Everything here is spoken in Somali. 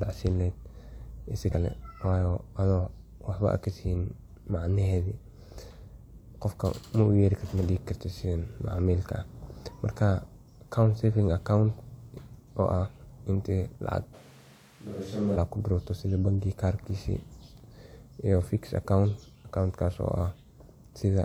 daadacsiin laheydh iyo si kale wayo adhigo waxbo kaseeynin micnaheedhi qofka ma uyeeri kartidh madihi kartidh sithan macamiilka marka account saving account oo ah inti lacag durasho meel aadh kuduratay sitha bangiga karkiisi iyo fix account kaas oo ah sitha